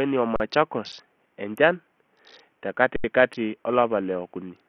o Machakos enchan tekatikati olapa le okuni.